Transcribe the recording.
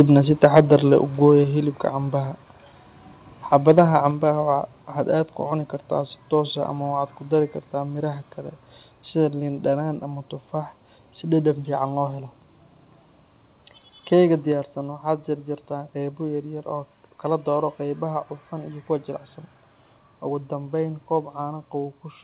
si taxadar leh u gooyaa hilibka cambaha. Xabadaha cambaha waxa aad ku cuni kartaa si toos ah ama waxaad ku dari kartaa miraha kale sida liin dhanaan ama tufaax si dhadhan fiican loo helo. Keega diyaarsan waxaad jarjartaa qaybo yar yar, oo kala dooro qaybaha cufan iyo kuwa jilicsan. Ugu dambeyn, koob caano qabow ku